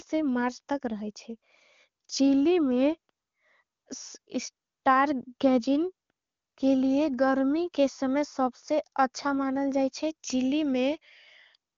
से मार्ज तक रहे थे। चिली में स्टार गैजिन के लिए गर्मी के समय सबसे अच्छा माना जाई थे। चिली में